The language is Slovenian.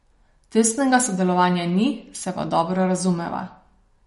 Tesnega sodelovanja ni, se pa dobro razumeva.